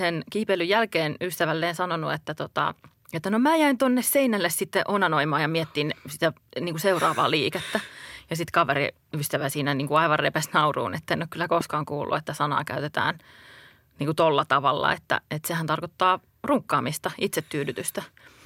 sen kiipeilyn jälkeen ystävälleen sanonut, että tota, että no mä jäin tonne seinälle sitten onanoimaan ja miettin sitä niin kuin seuraavaa liikettä. Ja sitten kaveri ystävä siinä niin kuin aivan repäs nauruun, että en ole kyllä koskaan kuullut, että sanaa käytetään niin kuin tolla tavalla, että, että sehän tarkoittaa runkkaamista, itsetyydytystä.